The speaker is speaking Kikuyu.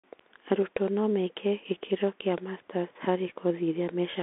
Arutwo no meke gĩkĩro kĩa masters harĩ kothi irĩa